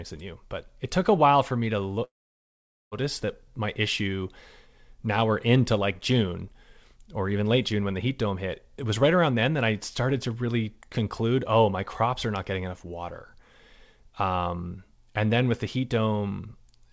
than you, but it took a while for me to look, notice that my issue. Now we're into like June or even late June when the heat dome hit, it was right around then that I started to really conclude, oh, my crops are not getting enough water. Um, and then with the heat dome